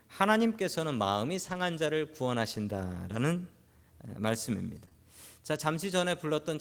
하나님께서는 마음이 상한 자를 구원하신다라는 말씀입니다. 자, 잠시 전에 불렀던